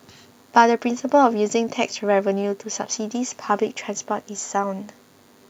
but the principle of using tax revenue to subsidise public transport is sound